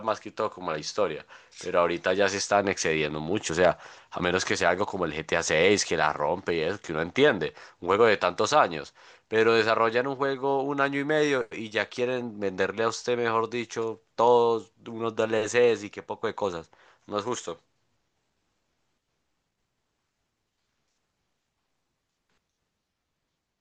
más que todo como la historia, pero ahorita ya se están excediendo mucho, o sea, a menos que sea algo como el GTA 6 que la rompe y eso, que uno entiende, un juego de tantos años, pero desarrollan un juego un año y medio y ya quieren venderle a usted, mejor dicho, todos unos DLCs y qué poco de cosas, no es justo.